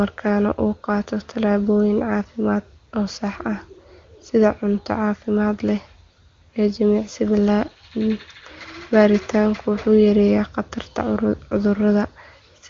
markaana uu qaato tallaabooyin caafimaad oo sax ah sida cunto caafimaad leh iyo jimicsi. Baaritaanku wuxuu yareeyaa khatarta cudurrada